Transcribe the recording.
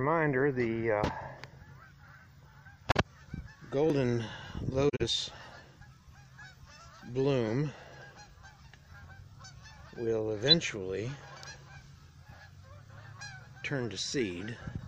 reminder, the uh, golden lotus bloom will eventually turn to seed.